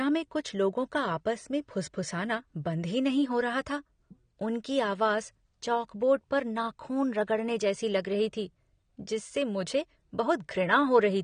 में कुछ लोगों का आपस में फुसफुसाना बंद ही नहीं हो रहा था। उनकी आवाज चॉकबोर्ड पर नाख़ून रगड़ने जैसी लग रही थी जिससे मुझे बहुत घृणा हो रही